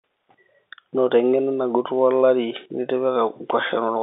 noto engeno nagut wo olari litipika kwashen olkokoyok